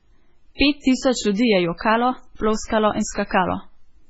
Pet tisoč ljudi je jokalo, ploskalo in skakalo.